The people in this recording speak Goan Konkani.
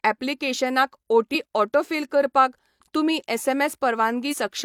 ऍप्लिकेशनाक ओटीपी ऑटोफिल करपाक तुमी एसएमएस परवानगी सक्षम